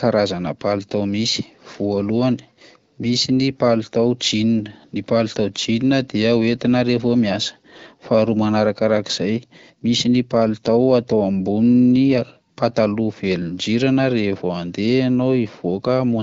karazana palitao misy: voalohany, misy ny palitao jeans, ny palitao jeans dia hoentina raha vao miasa; faharoa manarakarak'izay, misy ny palitao atao ambinin'ny pataloha velondrirana raha vao handeha ianao hivoaka hamonjy